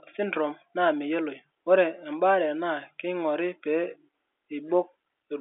syndrome naa meyioloi, ore embaare naa keing'ori pee eibok